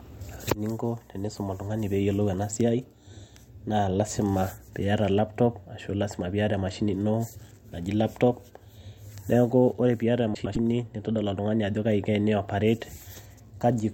Ore ening'o teniisum oltung'ani pee eyiolou ena siai naa lasima peiyata laptop ashu lasima peiyata emashini ino naji laptop neaku ore peiyata emashini naitodolu oltung'ani ajo kayi eiko teneoparet, kaji